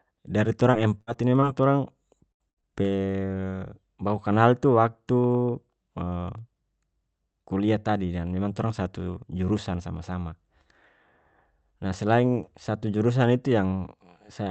dari torang empat ini memang torang pe baku kanal itu waktu kuliah tadi dan memang torang satu jurusan sama-sama nah selain satu jurusan itu yang saya